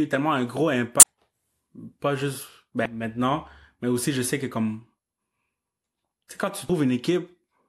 tellement un gros impact, pas juste ben maintenant, mais aussi je sais que comme tu sais quand tu trouves une équipe,